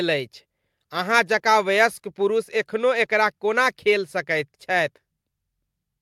अछि। अहाँ जकाँ वयस्क पुरुष एखनो एकरा कोना खेल सकैत छथि?